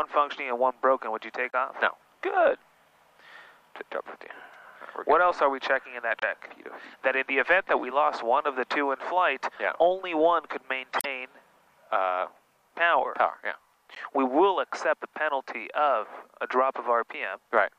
functioning and one broken, would you take off? No. Good. Top 15. What else are we checking in that check? That in the event that we lost one of the two in flight, yeah. only one could maintain uh, power. Power, yeah. We will accept the penalty of a drop of RPM. Right